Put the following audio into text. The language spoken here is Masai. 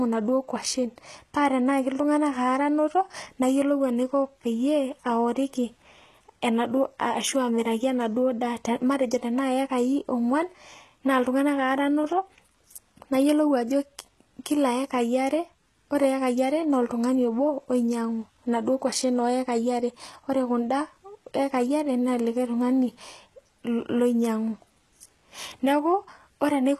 inaduo kwashen paa tenaaki iltung'anak aare anoto, nayiolou enaiko peyie aoriki enaduo ashu amiraki enaduo daa matejo tenaa iyekai ong'wan naa iltung'anak aare, nayiolou ajo kila iyekai are, ore iyekai are oltung'ani obo oinyang'u inaduo kwashen oo ekai are. Ore kunda ekai are naa likae tung'ani loinyang'u. Neeku ore enaiko